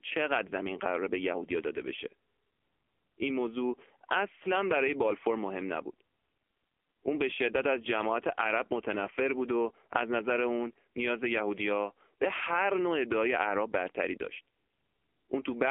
چقدر زمین قراره به یهودیا داده بشه. این موضوع اصلا برای بالفور مهم نبود. اون به شدت از جماعت عرب متنفر بود و از نظر اون نیاز یهودیا به هر نوع ادعای عرب برتری داشت. اون تو